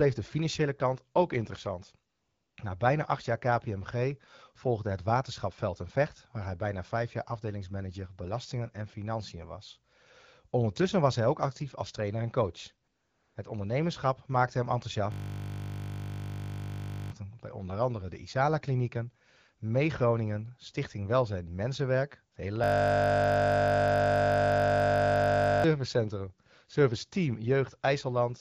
bleef de financiële kant ook interessant. Na bijna acht jaar KPMG volgde het waterschap Veld en Vecht, waar hij bijna vijf jaar afdelingsmanager belastingen en financiën was. Ondertussen was hij ook actief als trainer en coach. Het ondernemerschap maakte hem enthousiast bij onder andere de Isala-klinieken, Mee Groningen, Stichting Welzijn Mensenwerk, de hele lijst Service Centrum, Service Team Jeugd IJsseland,